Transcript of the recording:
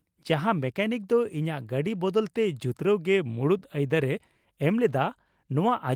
ᱡᱟᱦᱟᱭ ᱢᱮᱠᱟᱱᱤᱠ ᱫᱚ ᱤᱧᱟᱹᱜ ᱜᱟᱹᱰᱤ ᱵᱟᱫᱟᱞᱛᱮ ᱡᱩᱛᱨᱟᱹᱣ ᱜᱮ ᱢᱩᱲᱩᱫ ᱟᱹᱭᱫᱟᱨᱮ ᱮᱢᱞᱮᱫᱟ ᱾ ᱱᱚᱶᱟ